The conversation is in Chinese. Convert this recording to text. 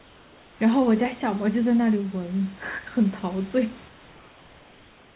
然后我家小猫就在那里闻，很陶醉。